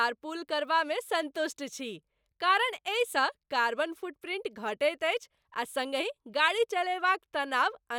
carpool करबामे सन्तुष्ट छी, कारण एहिसँ कार्बन फुटप्रिंट घटैत अछि आ सङ्गहि गाड़ी चलयबाक तनाव